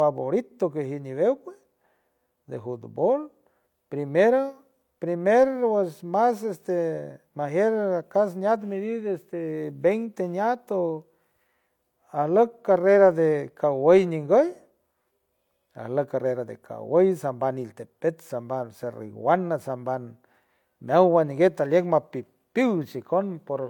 favorito que jineni beu pue de futbol primer wash más este majier cast ñat midir veinte ñato, asloc carrera de caguey ningoold asloc carrera de cahuey, saniltatepec sanbalzar cerro iguana, sanbalzar newalt ni gueta lieck macpic piwi shicong por